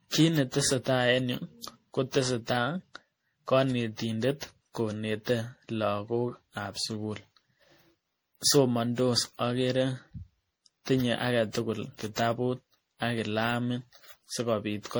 Kiit netesetaa en yuu koteseta konetindet konete lokokab sukul, somondos okere tinye aketukul kitabut ak kilamit sikobit